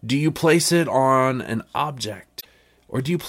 Do you place it on an object? Or do you